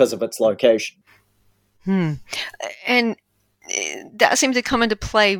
of its location. Hmm. And eh, that seemed to come into play